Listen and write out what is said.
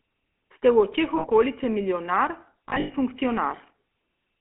Ste v očeh okolice milijonar ali funkcionar?